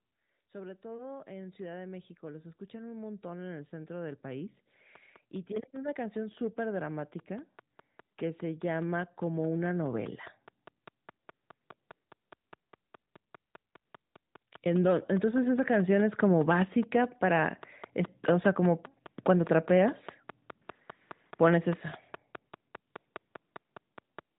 sobre todo en Ciudad de México. Los escuchan un montón en el centro del país y tienen una canción súper dramática que se llama Como una novela. En don- entonces esa canción es como básica para, es- o sea, como cuando trapeas, pones esa.